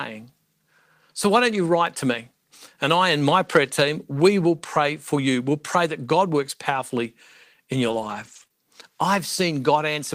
praying. So why don't you write to me? And I and my prayer team, we will pray for you. We'll pray that God works powerfully in your life. I've seen God answer